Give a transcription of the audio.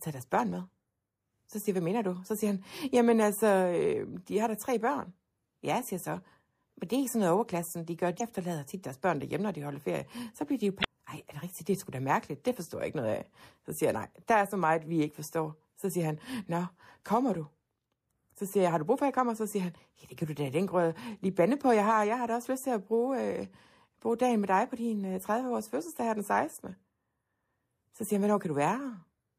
taget deres børn med? Så siger jeg, hvad mener du? Så siger han, jamen altså, øh, de har da tre børn. Ja, siger så. Men det er ikke sådan noget overklassen, de gør. De efterlader tit deres børn derhjemme, når de holder ferie. Så bliver de jo ej, er det rigtigt? Det er sgu da mærkeligt. Det forstår jeg ikke noget af. Så siger han, nej, der er så meget, vi ikke forstår. Så siger han, nå, kommer du? Så siger jeg, har du brug for, at jeg kommer? Så siger han, ja, det kan du da den grød lige bande på, jeg har. Jeg har da også lyst til at bruge, øh, bruge dagen med dig på din øh, 30-års fødselsdag her den 16. Så siger jeg, hvornår kan du være